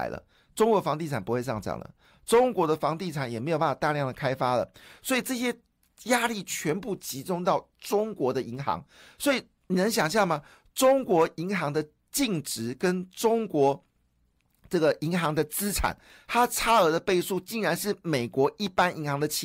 了，中国房地产不会上涨了，中国的房地产也没有办法大量的开发了，所以这些压力全部集中到中国的银行，所以你能想象吗？中国银行的净值跟中国这个银行的资产，它差额的倍数竟然是美国一般银行的七